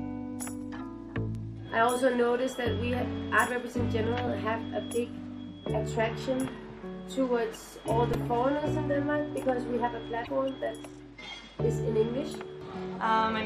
I also noticed that we at Represent General have a big attraction towards all the foreigners in Denmark because we have a platform that is in English uh, my